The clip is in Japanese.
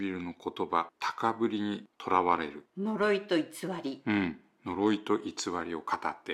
の言葉、高ぶりにとらわれる。呪いと偽り。うん。呪いと偽りを語って